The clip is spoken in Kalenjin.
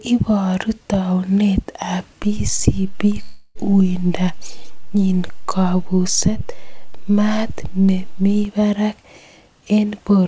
iporu taunet ap PCP uindo ing kapuset, maat ne mii barak ing